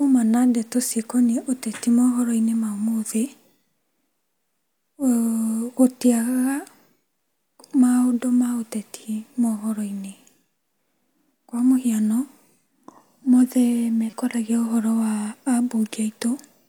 na ndeto cikoniĩ ũteti mohoro-inĩ ma ũmũthĩ. Gũtiagagga maũndũ maũteti mohoro-inĩ. Kwamũhiano, ũmũthĩ makwaragia ũhũro wa a mbunge aitũ.